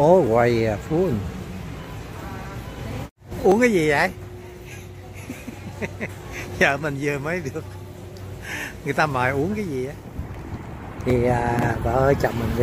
always uh, full Uống cái gì vậy? Giờ mình vừa mới được Người ta mời uống cái gì á Thì à, vợ chồng mình về